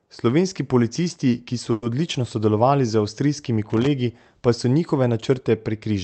Slovenski policisti, ki so odlično sodelovali z avstrijskimi kolegi, pa so njihove načrte prekrižali.